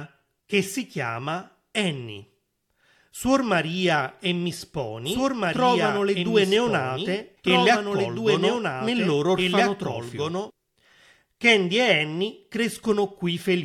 che si chiama Annie. Suor Maria e Miss Pony trovano le due neonate e le accolgono nel loro orfanotrofio. Candy e Annie crescono qui